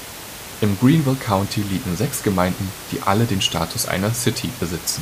Im Greenville County liegen sechs Gemeinden, die alle den Status einer "City" besitzen.